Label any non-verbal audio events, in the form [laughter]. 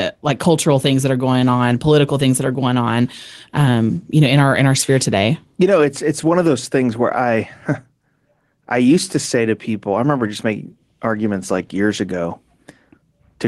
to like cultural things that are going on, political things that are going on, um, you know, in our, in our sphere today? You know, it's, it's one of those things where I, [laughs] I used to say to people, I remember just making arguments like years ago to